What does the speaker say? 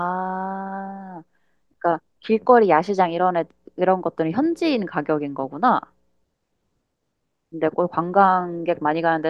아, 그러니까 길거리 야시장 이런 애, 이런 것들은 현지인 가격인 거구나. 근데 꼭 관광객 많이 가는